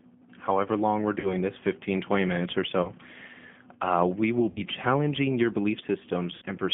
however long we're doing this 15, 20 minutes or so uh, we will challenging your belief systems and